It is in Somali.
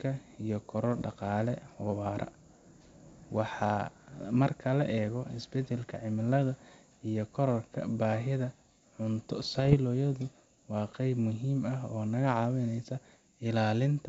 iyo koror dhaqaale oo waara. Marka la eego isbedbedelka cimilada iyo kororka baahida cunto, Silo yadu waa qayb muhiim ah oo naga caawisa ilaalinta